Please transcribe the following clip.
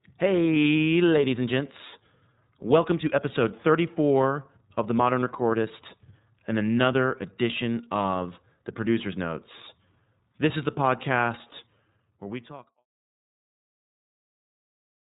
Hey, ladies and gents. Welcome to episode 34 of The Modern Recordist and another edition of The Producer's Notes. This is the podcast where we talk all about designing and living your life